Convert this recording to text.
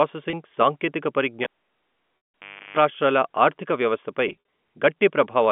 processing సాంకేతిక పరిజ్ఙానం రాష్ట్రాల ఆర్థిక వ్యవస్థపై గట్టి ప్రభావాన్ని